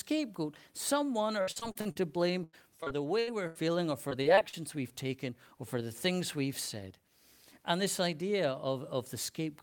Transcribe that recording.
scapegoat, someone or something to blame for the way we're feeling or for the actions we've taken or for the things we've said. And this idea of, of the scapegoat